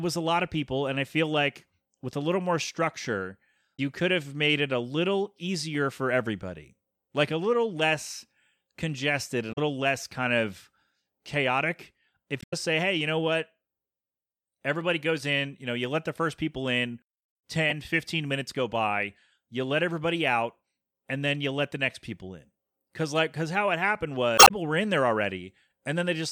was a lot of people and I feel like with a little more structure, you could have made it a little easier for everybody. Like a little less congested and little less kind of chaotic if just say, "Hey, you know what? Everybody goes in, you know, you let the first people in, 10, 15 minutes go by, you let everybody out, and then you let the next people in. Cause like cause how it happened was people were in there already, and then they just